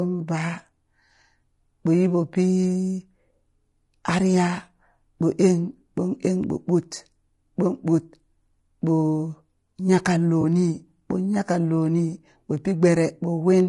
ba ɓo yiɓo piii arya ɓo eng ɓon eng ɓo ɓut ɓon ɓut ɓoo nyakan lo nii ɓon nyakan lo nii ɓo pi gbere ɓo win